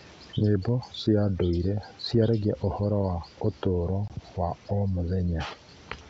Nyĩmbo cia ndũire ciaragia ũhoro wa ũtũũro wa o mũthenya.